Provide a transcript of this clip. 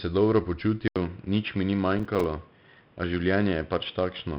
se dobro počutil, nič mi ni manjkalo, a življenje je pač takšno.